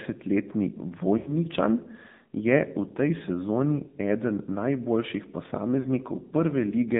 Vojničan je v tej sezoni eden najboljših posameznikov Prve lige